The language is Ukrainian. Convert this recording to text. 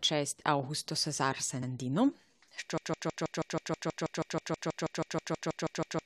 честь Аугусто Сезар Сандіно, що